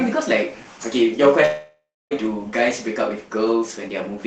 because like okay your question do guys break up with girls when they are moving